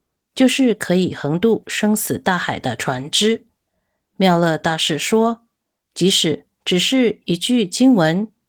就是可以横渡生死大海的船只。妙乐大师说：“即使只是一句经文，